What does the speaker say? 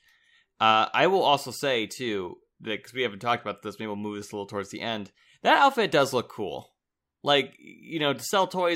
uh, i will also say too because we haven't talked about this maybe we'll move this a little towards the end that outfit does look cool like you know to sell toys